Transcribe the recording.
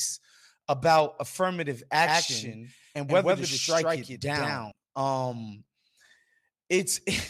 about affirmative action and whether to strike it down. Um, it's